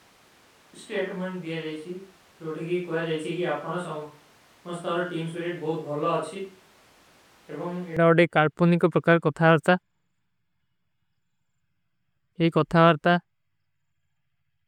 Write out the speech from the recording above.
ଅପନେ କଟାଯଂକି ସେ ମସ୍ଥଵାଣେ କୋ ବହୁତ ହୈ। ଧିକ୍ଷିଣ ଖାମ ଗଯାକର କରକୋନୀ କେ ଲିଏ ମେରା ଅପନା ଥାଯଂକି